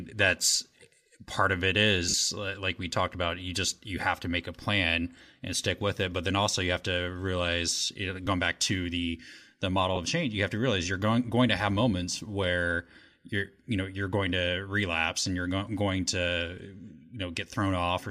that's part of it is like we talked about you just you have to make a plan and stick with it but then also you have to realize going back to the the model of change you have to realize you're going going to have moments where you're you know you're going to relapse and you're go- going to you know get thrown off or